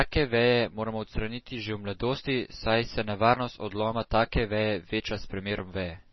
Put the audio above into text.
Take veje moramo odstraniti že v mladosti, saj se nevarnost odloma take veje veča s premerom veje.